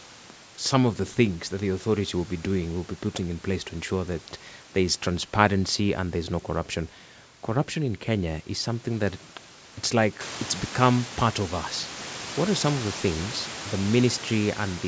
some of the things that the authority will be doing, will be putting in place to ensure that there is transparency and there's no corruption. Corruption in Kenya is something that it's like it's become part of us. What are some of the things the ministry and the